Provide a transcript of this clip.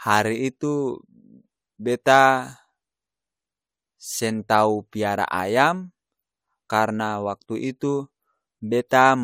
hari itu beta seng tau piara ayam, karna waktu itu beta